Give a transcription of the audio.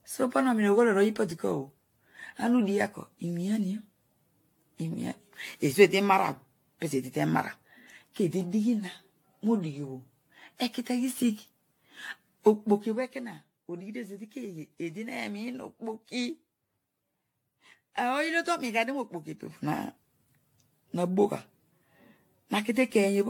So pana omh oghol arooy ipadikuabho ana odighieko hoolanio. Ezobho eed ronon bho pezo eedi teroara keedi tedigiri na roodighi obho ekita ghisigh okpokiobho eto na idighidiozeed keghe eedi herom okpoki ooy olo doronighadio mokpoki be a bogha naki te keñ obho